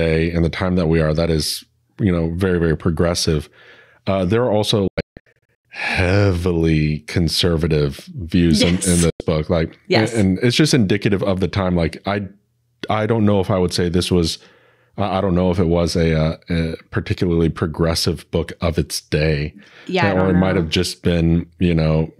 today and the time that we are, that is, you know, very, very progressive. Uh, there are also like heavily conservative views yes. in, in, this book. Like, yes. and, and, it's just indicative of the time. Like, I, I don't know if I would say this was, I don't know if it was a, uh, a particularly progressive book of its day. Yeah. Or it might have just been, you know,